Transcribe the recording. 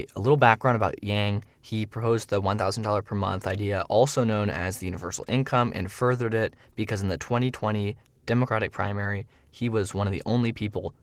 A little background about Yang he proposed the $1,000 per month idea, also known as the universal income, and furthered it because in the 2020 Democratic primary, he was one of the only people